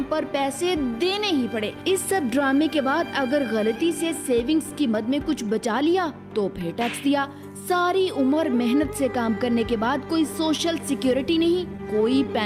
پر پیسے دینے ہی پڑے اس سب ڈرامے کے بعد اگر غلطی سے سیونگز کی مد میں کچھ بچا لیا تو پھر ٹیکس دیا ساری عمر محنت سے کام کرنے کے بعد کوئی سوشل سیکیورٹی نہیں کوئی